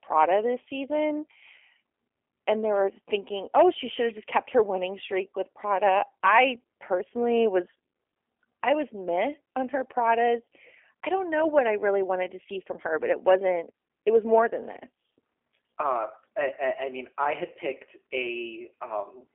Prada this season. And they were thinking, oh, she should have just kept her winning streak with Prada. I personally was, I was meh on her Pradas. I don't know what I really wanted to see from her, but it wasn't, it was more than this. Uh, I, I mean, I had picked a um,